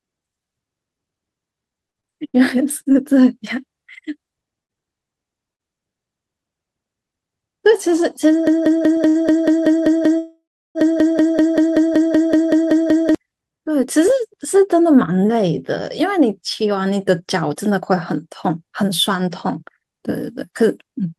原来是这样。对，其实其实对，其实是真的蛮累的，因为你骑完你的脚真的会很痛，很酸痛。对对对，可